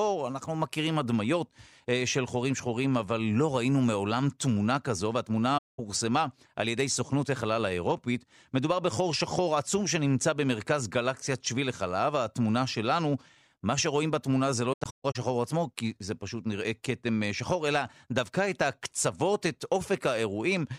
שחור. אנחנו מכירים הדמיות אה, של חורים שחורים, אבל לא ראינו מעולם תמונה כזו, והתמונה פורסמה על ידי סוכנות החלל האירופית. מדובר בחור שחור עצום שנמצא במרכז גלקסיית שביל החלב, התמונה שלנו... מה שרואים בתמונה זה לא את החור השחור עצמו, כי זה פשוט נראה כתם אה, שחור, אלא דווקא את הקצוות, את אופק האירועים.